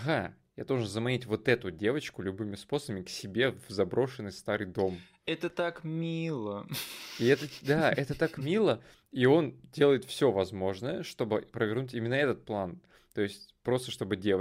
ага, я должен заманить вот эту девочку любыми способами к себе в заброшенный старый дом. Это так мило. И это, да, это так мило, и он делает все возможное, чтобы провернуть именно этот план. То есть просто чтобы